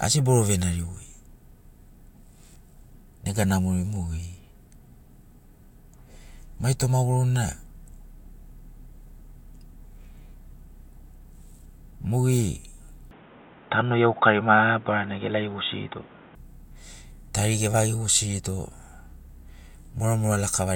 asi boro venarigoi nega namori mogeri mai toma guruna mogeri tano iaukari mabarana elaigosirito tari evagigosirito muramura lakavarina